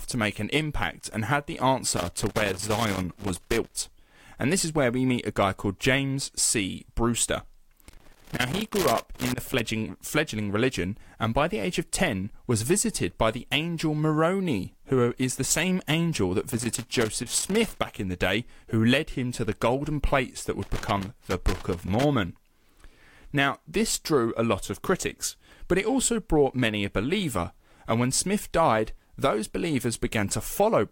to make an impact and had the answer to where Zion was built. And this is where we meet a guy called James C. Brewster. Now, he grew up in the fledgling, fledgling religion and by the age of 10 was visited by the angel Moroni, who is the same angel that visited Joseph Smith back in the day, who led him to the golden plates that would become the Book of Mormon. Now, this drew a lot of critics, but it also brought many a believer, and when Smith died, those believers began to follow